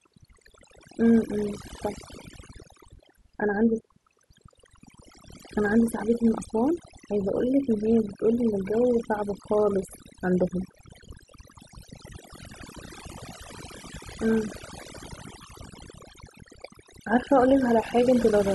امم صح انا عندي انا عندي صاحبتي من اسوان عايزه اقول لك ان هي بتقول لي ان الجو صعب خالص عندهم امم عارفه اقول لك على حاجه انتوا لو